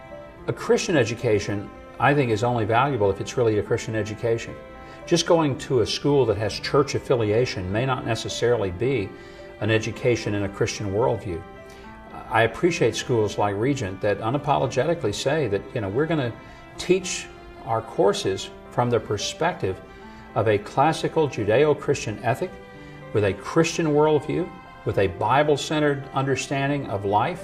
a Christian education, I think, is only valuable if it's really a Christian education. Just going to a school that has church affiliation may not necessarily be an education in a Christian worldview. I appreciate schools like Regent that unapologetically say that, you know, we're going to teach our courses from the perspective of a classical Judeo Christian ethic with a Christian worldview, with a Bible centered understanding of life,